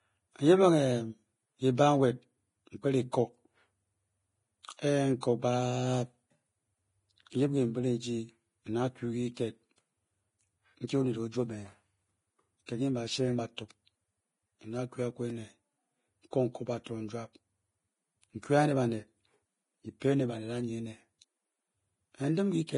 nyebung ke ba wed mkpelo ku ehku pkeal nuybe kanbelle ji inda ku te tie tel nke anel ojur me. Nfar